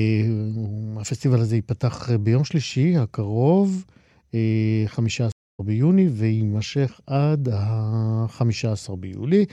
הפסטיבל הזה ייפתח ביום שלישי הקרוב. 15 ביוני ויימשך עד ה-15 ביולי.